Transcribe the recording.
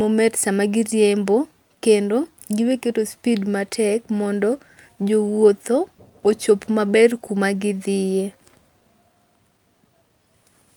momer sama giriembo, kendo giwe keto speed matek mondo jowuotho ochop maber kuma gidhiye.